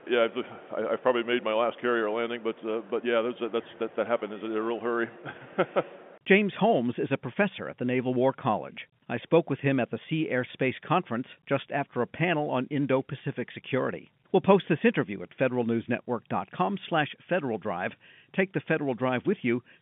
yeah, I've, I've, probably made my last carrier landing, but uh, but yeah, that's, that's, that, that happened in a real hurry. James Holmes is a professor at the Naval War College. I spoke with him at the Sea Air Space Conference just after a panel on Indo-Pacific security. We'll post this interview at federalnewsnetwork.com slash Federal Drive. Take the Federal Drive with you.